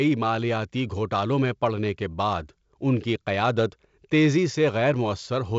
کئی مالیاتی گھوٹالوں میں پڑنے کے بعد، ان کی قیادت تیزی سے غیر موثر